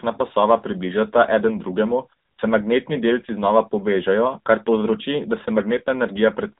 pasova približata eden drugemu, se magnetni delci znova povežejo, kar povzroči, da se magnetna energija